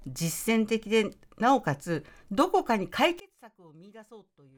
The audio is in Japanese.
実践的でなおかつどこかに解決策を見出そうという、